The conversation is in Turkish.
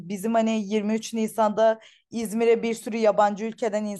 Bizim hani 23 Nisan'da İzmir'e bir sürü yabancı ülkeden